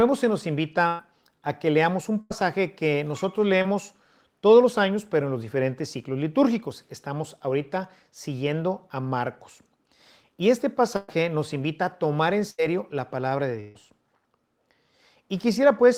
nuevo se nos invita a que leamos un pasaje que nosotros leemos todos los años, pero en los diferentes ciclos litúrgicos. Estamos ahorita siguiendo a Marcos. Y este pasaje nos invita a tomar en serio la palabra de Dios. Y quisiera pues